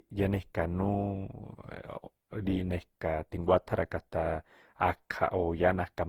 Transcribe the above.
yáá nikanúú rííꞌ ne̱ka tinguáthá ra̱kataa a̱kha̱ o̱ yáá na̱ka